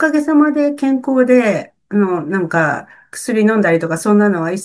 かげさまで健康で、あの、なんか薬飲んだりとかそんなのは一